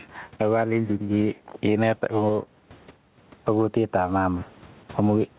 ako kalenjin ki kineto ko kokutit ap mama, amu